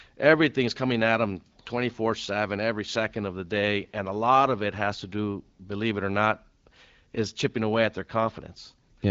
everything's coming at them 24/7 every second of the day, and a lot of it has to do, believe it or not, is chipping away at their confidence.